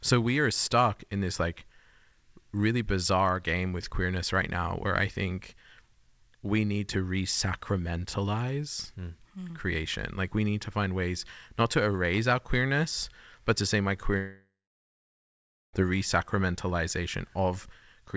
So we are stuck in this like really bizarre game with queerness right now where I think we need to resacramentalize mm. creation. Like we need to find ways not to erase our queerness, but to say my queerness the resacramentalization of